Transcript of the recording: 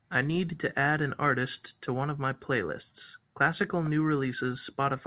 I need to add an artist to one of my playlists, Classical New Releases Spotify